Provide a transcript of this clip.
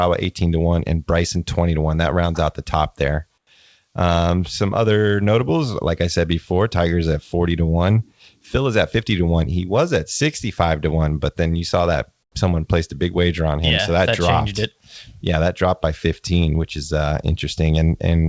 18 to 1, and Bryson 20 to 1. That rounds out the top there. Um, some other notables, like I said before, Tiger's at 40 to 1. Phil is at 50 to 1. He was at 65 to 1, but then you saw that someone placed a big wager on him. Yeah, so that, that dropped. Yeah, that dropped by 15, which is uh, interesting. And and